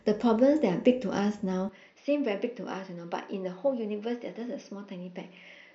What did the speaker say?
the problems that are big to us now seem very big to us you know but in the whole universe they are just a small tiny peck